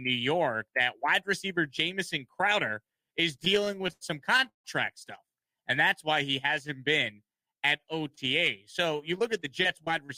New York that wide receiver Jamison Crowder is dealing with some contract stuff, and that's why he hasn't been at OTA. So you look at the Jets wide